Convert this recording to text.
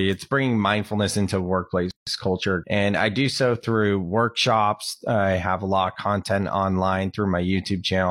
It's bringing mindfulness into workplace culture. And I do so through workshops. I have a lot of content online through my YouTube channel,